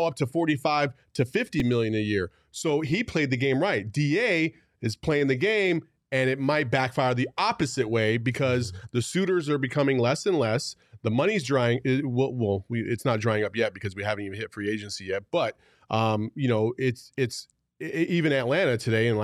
up to 45 to 50 million a year. So he played the game right. Da is playing the game and it might backfire the opposite way because the suitors are becoming less and less. The money's drying. It, well, well we, it's not drying up yet because we haven't even hit free agency yet. But um, you know, it's it's it, even Atlanta today, and